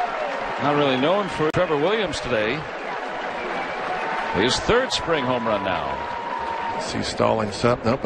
Not really known for Trevor Williams today. His third spring home run now. See Stalling up. Nope,